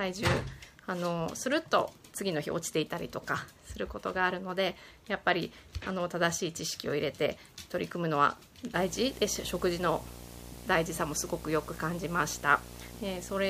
体重あのスルッと次の日落ちていたりとかすることがあるのでやっぱりあの正しい知識を入れて取り組むのは大事で食事の大事さもすごくよく感じました、えー、それ